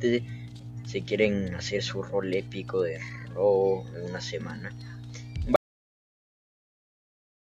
gente, si quieren hacer su rol épico de robo en una semana, vayan